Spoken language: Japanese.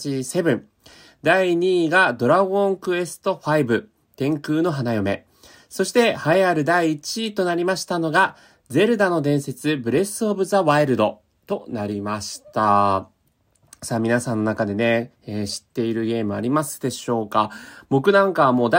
ジー7。第2位が、ドラゴンクエスト5。天空の花嫁。そして、栄えある第1位となりましたのが、ゼルダの伝説、ブレスオブザワイルドとなりました。さあ皆さんの中でね、えー、知っているゲームありますでしょうか僕なんかはもう